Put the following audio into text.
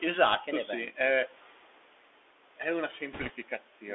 Esatto, sì. È, è, una semplificazione.